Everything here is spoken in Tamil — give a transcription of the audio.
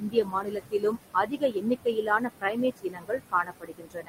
இந்திய மாநிலத்திலும் அதிக எண்ணிக்கையிலான ப்ரைமேட் இனங்கள் காணப்படுகின்றன.